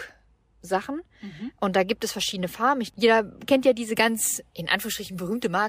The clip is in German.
Sachen. Mhm. Und da gibt es verschiedene Farben. Ich, jeder kennt ja diese ganz, in Anführungsstrichen, berühmte Marke